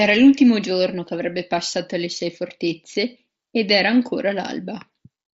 Era l'ultimo giorno che avrebbe passato alle Sei Fortezze, ed era ancora l'alba.